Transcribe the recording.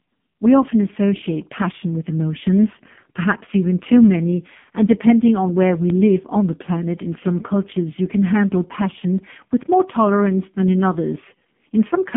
We often associate passion with emotions, perhaps even too many, and depending on where we live on the planet, in some cultures you can handle passion with more tolerance than in others. In some